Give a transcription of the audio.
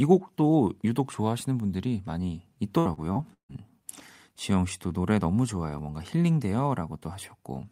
곡도 유독 좋아하시는 분들이 많이 있더라고요. 음. 지영 씨도 노래 너무 좋아요. 뭔가 힐링돼요. 라고 또 하셨고,